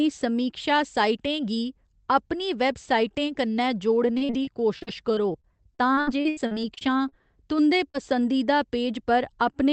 समीक्षा साइटें गी अपनी वैबसाइटें कन्नै जोड़ने दी कोशश करो तां जे समीक्षां तुं'दे पसंदीदा पेज पर अपने